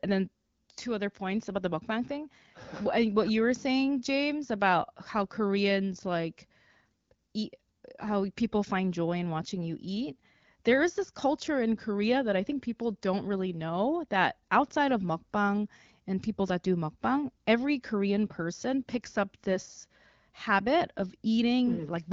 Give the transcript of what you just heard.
and then two other points about the mukbang thing. what you were saying, James, about how Koreans like eat how people find joy in watching you eat. There is this culture in Korea that I think people don't really know that outside of mukbang and people that do mukbang, every Korean person picks up this habit of eating mm. like